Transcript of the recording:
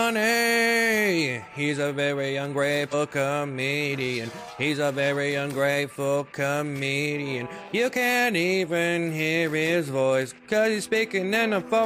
funny? He's a very ungrateful comedian. He's a very ungrateful comedian. You can't even hear his voice, cause he's speaking in a